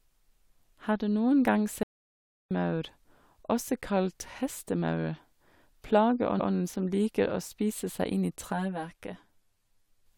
Har du noen gang sett stokkmaur, også kalt hestemaur, plageånden som liker å spise seg inn i treverket?